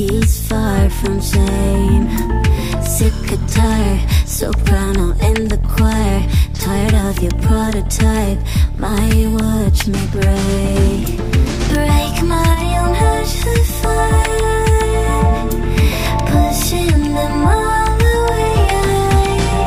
He's far from sane Sick guitar Soprano in the choir Tired of your prototype My watchman